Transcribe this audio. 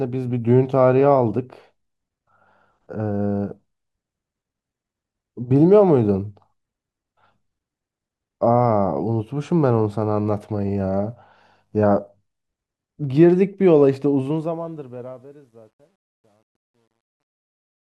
biz bir düğün tarihi aldık. Eee, bilmiyor muydun? Aa, unutmuşum ben onu sana anlatmayı ya. Ya girdik bir yola işte uzun zamandır beraberiz zaten. İşte artık dördüncü seneye giriyoruz.